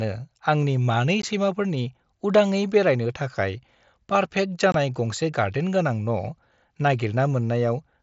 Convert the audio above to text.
आंनि मानै सैमाफोरनि उदाङै बेरायनो थाखाय पार्फेक्ट जानाय गंसे गार्डेन गोनां न' नागिरना मोन्नायाव